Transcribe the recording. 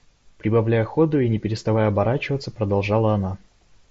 – прибавляя ходу и не переставая оборачиваться, продолжала она.